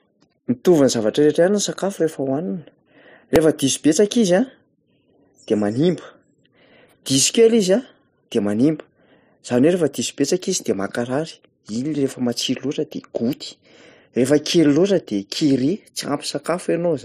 Mitovy am'zavatra rehetra ihany ny sakafo rehefa hohanina. Rehefa diso betsaka izy a, de manimba; diso kely izy a, de manimba. Zany hoe rehefa diso betsaka izy de mankarary, iny le rehefa matsiro loatra dia goty, rehefa kely loatra dia kere ts ampy sakafo ianao